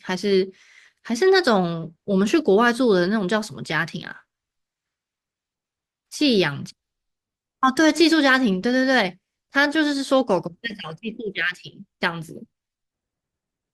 还是还是那种我们去国外住的那种叫什么家庭啊？寄养。哦，对，寄宿家庭，对对对，他就是说狗狗在找寄宿家庭这样子，